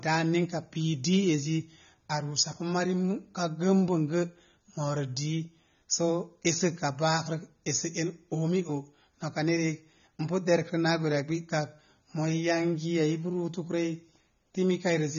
daa á ninka pii dii ezi a ruusapu mari muka gənbəngə moorə dii, soo esəka baakrək esə en oomi o, noka ni riitku n pu derkrə naa gweraa gbi'kak, moou ii yangiya ipu ruutuk rəi timi kairə